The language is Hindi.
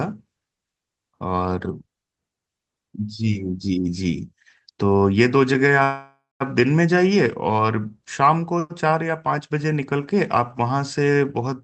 और जी जी जी तो ये दो जगह आप दिन में जाइए और शाम को चार या पाँच बजे निकल के आप वहाँ से बहुत